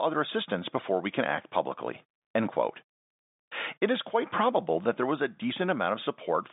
other assistance before we can act publicly. It is quite probable that there was a decent amount of support